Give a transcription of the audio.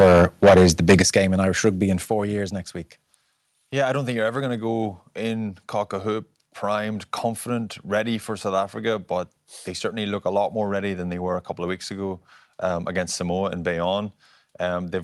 for what is the biggest game in Irish rugby in four years next week? Yeah, I don't think you're ever going to go in cock a hoop, primed, confident, ready for South Africa, but they certainly look a lot more ready than they were a couple of weeks ago um, against Samoa and Bayonne. Um, they've